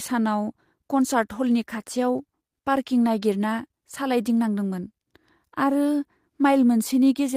सानाव कनसार्ट ह'लनि खाथियाव पार्किं नागिरना सालायदिंनांदोंमोन आरो माइल मोनसेनि